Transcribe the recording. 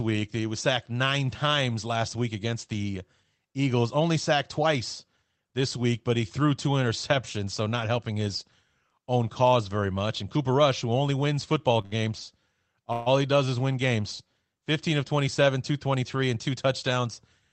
week. He was sacked nine times last week against the Eagles, only sacked twice this week, but he threw two interceptions, so not helping his own cause very much. And Cooper Rush, who only wins football games, all he does is win games 15 of 27, 223, and two touchdowns.